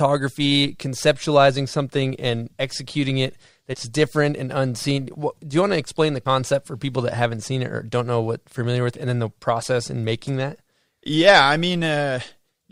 cinematography, conceptualizing something and executing it that's different and unseen. What, do you want to explain the concept for people that haven't seen it or don't know what familiar with, and then the process in making that? Yeah, I mean, uh,